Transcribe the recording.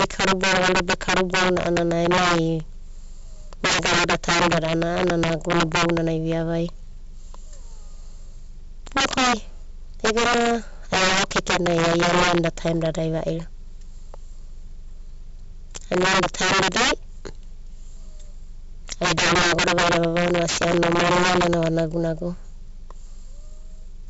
vikarubou va'iro be karunouna a'ana miagarau da taem dada a'ana ibounanai vivavaia. Inokai egana ai anianina taem anianida taemdadai, aida'una agoda vaida vavaonoa vasia ona oma mia nana va nagunagu.